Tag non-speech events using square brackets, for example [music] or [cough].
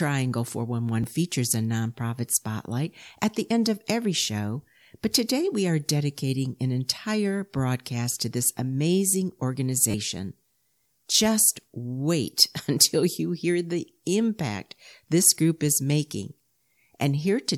Triangle 411 features a nonprofit spotlight at the end of every show, but today we are dedicating an entire broadcast to this amazing organization. Just wait [laughs] until you hear the impact this group is making. And here to